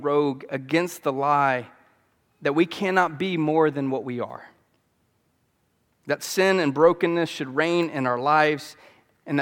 rogue against the lie that we cannot be more than what we are. That sin and brokenness should reign in our lives, and